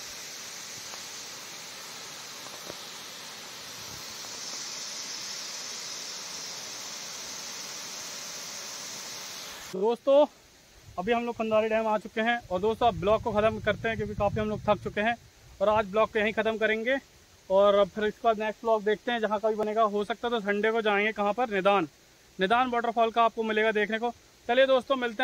तो दोस्तों अभी हम लोग कंदारी डैम आ चुके हैं और दोस्तों अब ब्लॉक को ख़त्म करते हैं क्योंकि काफ़ी हम लोग थक चुके हैं और आज ब्लॉक को यहीं ख़त्म करेंगे और फिर बाद नेक्स्ट ब्लॉक देखते हैं जहाँ का भी बनेगा हो सकता है तो संडे को जाएंगे कहाँ पर निदान निदान वाटरफॉल का आपको मिलेगा देखने को चलिए दोस्तों मिलते